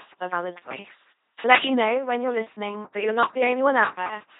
a valid voice, to let you know when you're listening that you're not the only one out there.